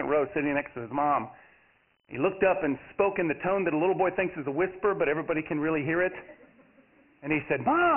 row sitting next to his mom. He looked up and spoke in the tone that a little boy thinks is a whisper, but everybody can really hear it. And he said, Mom,